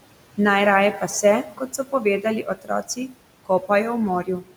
Najraje pa se, kot so povedali otroci, kopajo v morju.